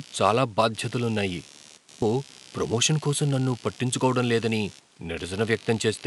చాలా బాధ్యతలున్నాయి, ప్రమోషన్ కోసం నన్ను పట్టించుకోవడం లేదని నిరసన వ్యక్తం చేస్తే